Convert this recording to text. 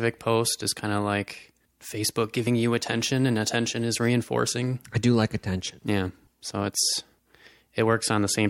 post, is kind of like Facebook giving you attention and attention is reinforcing. I do like attention. Yeah. So it's it works on the same